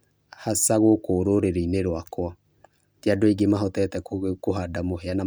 hasa gũkũ rũrĩrĩ inĩ rwakwa tĩ andũ aingĩ mahotete kũhanda mũhĩa na